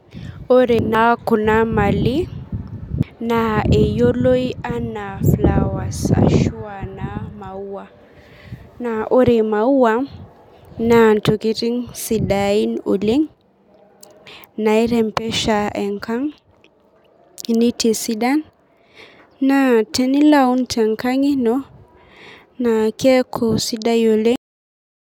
Ore naa kuna mali naa eyioloi enaa flowers ashu anaa maua, naa ore imaua naa intokitin sidain oleng',nairembesha enkang' nitisidan, naa tenilo aun tengank' ino naa keeku sidai oleng'